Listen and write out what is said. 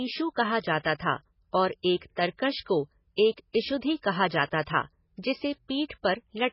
issue कहा जाता था और एक तरकश को एक इशुधि कहा जाता था, जिसे पीठ पर